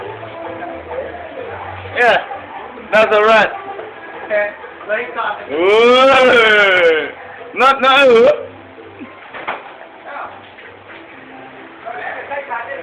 Yeah. That's a rat. Okay. Let me talk. Not now. Yeah,